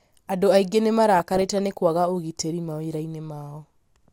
andũ aingĩ nĩmarakarĩte nĩ kwaga ũgitĩri mawĩra-inĩ mao